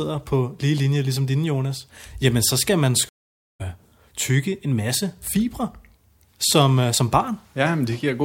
sidder på lige linje, ligesom dine, Jonas, jamen så skal man skulle øh, tykke en masse fibre som, øh, som barn. Ja, men det giver god